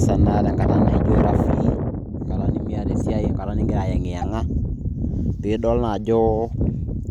ena enkata naaijio ira free enkata nimiata esiai enkata ningira ayang'iyang'a peidol naajo